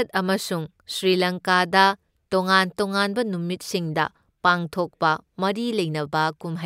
ꯑꯃꯁꯨꯡ ꯁ꯭ꯔꯤꯂꯪꯀꯥꯗ ꯇꯣꯉꯥꯟ ꯇꯣꯉꯥꯟꯕ ꯅꯨꯃꯤꯠꯁꯤꯡꯗ ꯄꯥꯡꯊꯣꯛꯄ ꯃꯔꯤ ꯂꯩꯅꯕ ꯀꯨꯝꯍꯩ